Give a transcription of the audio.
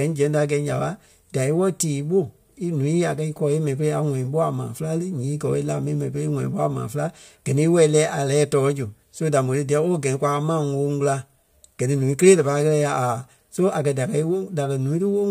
ni zɛŋ da gɛi nya ɓa da í ŋɔ tíi ɓo í ǹúu ya kɛ̀ íkɔɔ yée mɛi pere a ŋɔ ɓo a maa féla li ǹyee kɔɔ í la mii yée mɛi ṕere ŋɔ ɓo a maa féla gɛ ni íwɔi lɛɛ a lɛ́ɛ tɔɔ zu so da mò tí díyɛ oo gɛ ni kwa maŋ ŋóŋ kula. Gɛ ni ǹúu kélee da pai ɣɛlɛ ya a so a kɛ̀ da pai í ŋóŋ da kɛ̀ ǹúu ti ŋóŋ